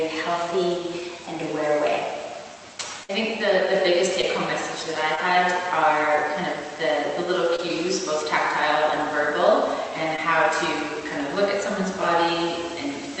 healthy and aware way. I think the, the biggest take home message that i had are kind of the, the little cues, both tactile and verbal, and how to kind of look at someone's body and